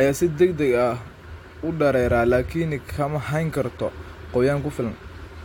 ayaa si degdeg ah u dareera laakiin ma hayn karto qoyaan ku filan.